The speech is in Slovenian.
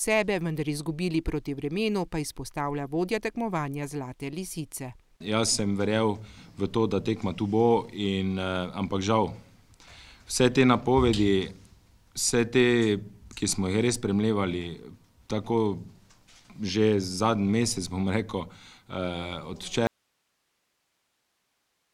sebe, vendar izgubili proti vremenu, pa izpostavlja vodja tekmovanja Zlate lisice. Jaz sem verjel v to, da tekma tu bo, in, eh, ampak žal, vse te napovedi, vse te, ki smo jih res spremljali, tako že zadnji mesec, bom rekel, eh, od včeraj